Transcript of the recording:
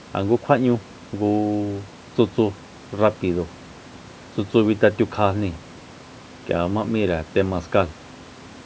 ja ngu kjua'ñu ngu tsutsu rapido tsutsu batjatiukjajni k'ia jma m'íre temasca